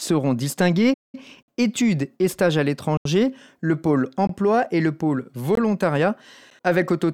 seront distingués, études et stages à l'étranger, le pôle emploi et le pôle volontariat, avec au